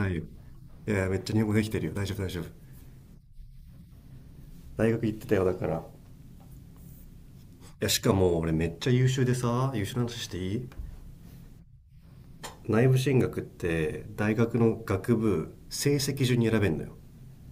ないよいやいやめっちゃ日本語できてるよ大丈夫大丈夫大学行ってたよだからいやしかも俺めっちゃ優秀でさ優秀な話していい内部進学って大学の学部成績順に選べんのよ